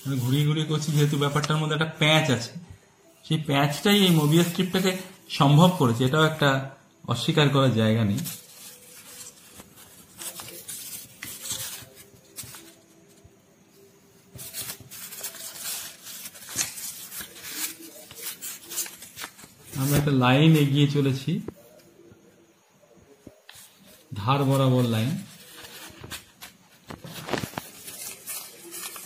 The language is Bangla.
আমি ঘুরিয়ে ঘুরিয়ে করছি যেহেতু ব্যাপারটার মধ্যে একটা প্যাঁচ আছে সেই প্যাঁচটাই এই মোবিয়া স্ট্রিপটাকে সম্ভব করেছে এটাও একটা অস্বীকার করার জায়গা নেই আমরা একটা লাইন এগিয়ে চলেছি ধার বরাবর লাইন